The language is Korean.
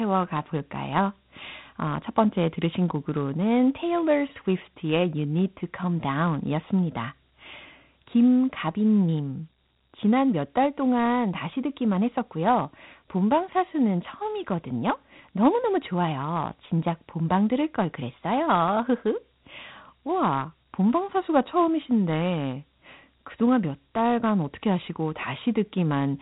채워가 볼까요? 어, 첫 번째 들으신 곡으로는 테일러 스위프트의 You Need to Calm Down 이었습니다. 김가빈님, 지난 몇 달 동안 다시 듣기만 했었고요. 본방 사수는 처음이거든요. 너무너무 좋아요. 진작 본방 들을 걸 그랬어요. 흐흐. 우와, 본방 사수가 처음이신데, 그동안 몇 달간 어떻게 하시고 다시 듣기만